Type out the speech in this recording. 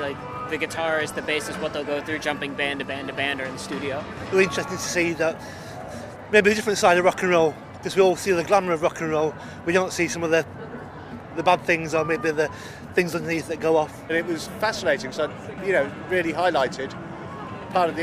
like the guitarist, the bassist, what they'll go through jumping band to band to band or in the studio. It was interesting to see that maybe a different side of rock and roll because we all see the glamour of rock and roll. We don't see some of the the bad things or maybe the things underneath that go off. And it was fascinating. So you know, really highlighted part of the